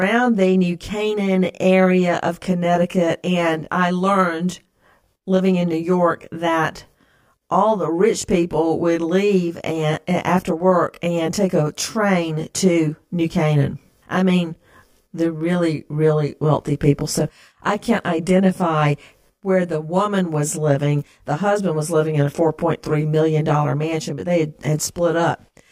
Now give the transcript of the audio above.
around the New Canaan area of Connecticut. And I learned living in New York that all the rich people would leave and, eh, after work and take a train to New Canaan. I mean, the really, really wealthy people. So I can't identify where the woman was living. The husband was living in a $4.3 million mansion, but they had, had split up.